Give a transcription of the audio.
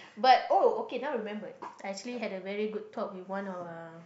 but oh okay now I remembered I actually had a very good talk with one of uh